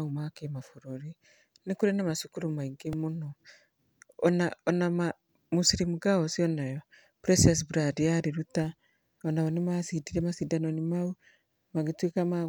mau ma kĩmabũrũri. Nĩ kũrĩ na macukuru maingĩ mũno ona, onama, Muslim Girls onayo, Precious Blood ya Rirũta onao nĩmacindire macindano-inĩ mau magĩtuĩka